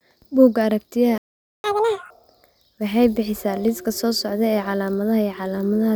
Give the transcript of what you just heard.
Bugga aragtiyaha Aanadanaha. waxay bixisaa liiska soo socda ee calaamadaha iyo calaamadaha